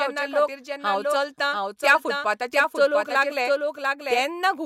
पावचेखातीर जेन्ना लोक हांव चलतां त्या फूटपाथाचेर चलोवंक लागले